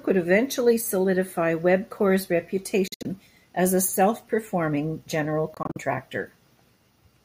would eventually solidify Webcor's reputation as a self-performing general contractor.